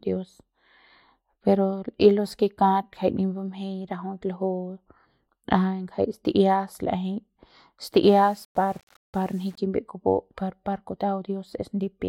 dios pero y los ke kat njai ni bumjei rajuik lju ra'a njai sti'ias l'ejeiñ sti'ias par par nji kimbiep kupu per par kutau dios es ndipian